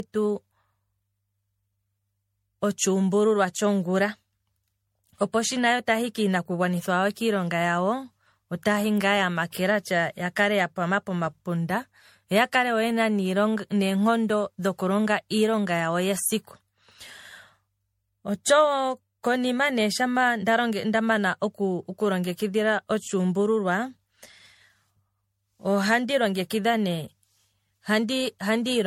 otshuumbululwa tshongula, opo yo nayo shi taahi kiilonga, kiina kugwanithwa yawo yongula, opo ngaa yahe ya pama pomapunda, yo yakale yena eenkondo dhoku longa iilonga yawo yesiku, otshowo, konima shampa nda mana oku longekidha otshuumbululwa, ohandi longekidha ne, oha